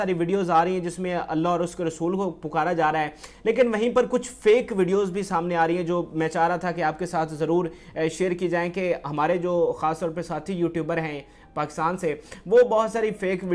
सारी वीडियोज़ आ रही हैं जिसमें अल्लाह और उसके रसूल को पुकारा जा रहा है लेकिन वहीं पर कुछ फेक वीडियोज़ भी सामने आ रही हैं जो मैं चाह रहा था कि आपके साथ ज़रूर शेयर की जाएँ कि हमारे जो ख़ास तौर पर साथी यूट्यूबर हैं पाकिस्तान से वो बहुत सारी फेक